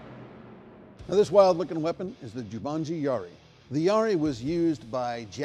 this wild looking weapon is the Jumonji Yari. The Yari was used by